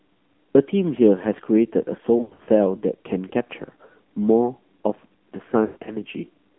a team here has created a solar cell that can capture more of the sun energy